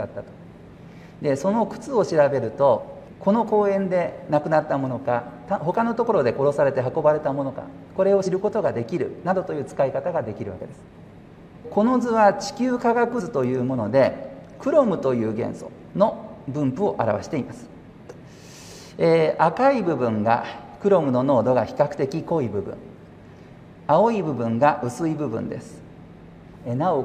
ったとでその靴を調べるとこの公園で亡くなったものか他のところで殺されて運ばれたものかこれをることができるなどという使い方ができるわけですこの図は地球科学図というものでクロムという元素の分布を表しています、えー、赤い部分がクロムの濃度が比較的濃い部分青い部分が薄い部分です、えー、なお